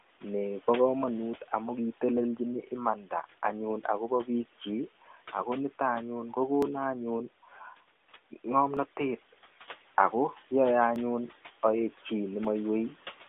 nebo kamanut amun kitelelchi imanda anyun akobo bikyik ako niton anyun ko konon anyun ngomnatet ago yoe anyun aek chi Nemo iywei